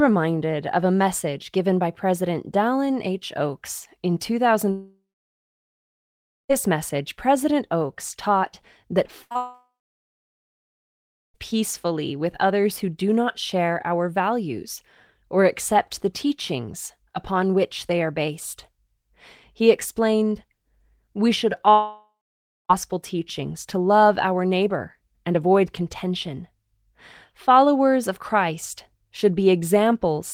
reminded of a message given by President Dallin H. Oaks in 2014. this message, President Oaks taught that followers peacefully with others who do not share our values or accept the teachings upon which they are based. He explained, We should gospel teachings to love our neighbor and avoid contention. Followers of Christ should be examples